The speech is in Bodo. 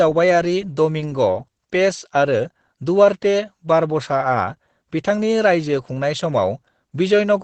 दावबायारि ड'मिंग' पेस आरो डुआर्टे बारब'साआ बिथांनि रायजो खुंनाय समाव विजयनगर